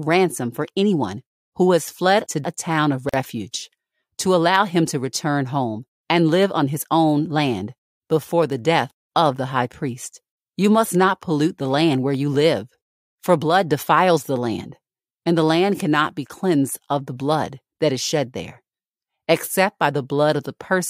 ransom for anyone who has fled to a town of refuge, to allow him to return home and live on his own land before the death of the high priest. You must not pollute the land where you live, for blood defiles the land and the land cannot be cleansed of the blood that is shed there, except by the blood of the person